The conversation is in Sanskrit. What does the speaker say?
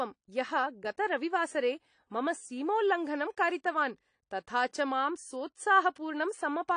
यः गतरविवासरे मम सीमोल्लङ्घनं कारितवान्, तथा च माम् सोत्साहपूर्णं समपादयत्।